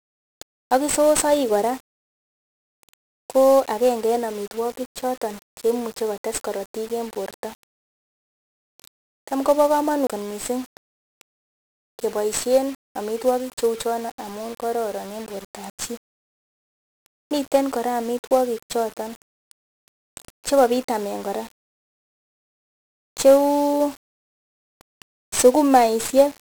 ak isosoik kora .Bo kamanut keboisien amitwogik cheu chotok amun kororon en bortab chi miten amitwogik choton chepo pitamen cheu sukuma